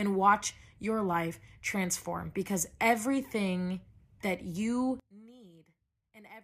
and watch your life transform because everything that you need and